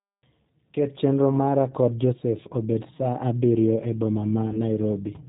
Ket chenro mara kod Joseph obed saa abirio e boma ma Nairobi.